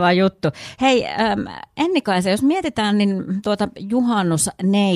juttu. Hei ähm, Ennikaisen, jos mietitään niin tuota juhannusneitoa,